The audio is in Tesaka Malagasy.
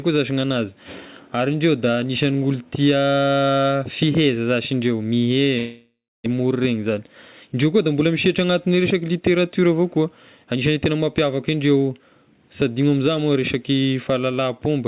koa zashy ny anazy, ary indreo da anisan'ny olo tia fiheza zashy indreo, mihehy humour regny zagny, indreo koa da mbola misehatra anaty ny resaky literatiora avao koa anisan'ny tegna mampiavaka indreo io, sy adigno amizany moa resaky fahalalam-pomba,